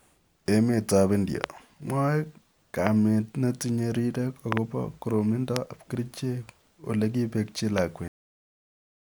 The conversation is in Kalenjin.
Emet ap india: Mwaae kamiit netinyee riirek akobo koroomindo ap kercheek olekiipeekchi lakwenyi